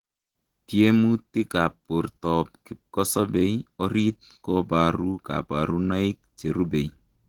Tiemutiik ap portoop kipkosopei oriit koparuu kaparunoik cherubei